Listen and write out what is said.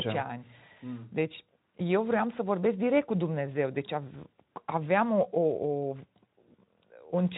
ani. ani. Mm. Deci eu vreau să vorbesc direct cu Dumnezeu, deci aveam o, o, o, o